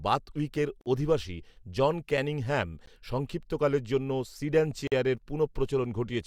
বাথউইকের অধিবাসী "John Cunningham" সংক্ষিপ্তকালের জন্য সিড্যান চেয়ারের পুণঃপ্রচলন ঘটিয়েছিলেন